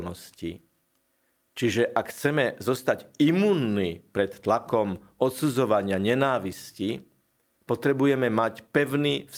okolností. Čiže ak chceme zostať imunní pred tlakom odsudzovania nenávisti, potrebujeme mať pevný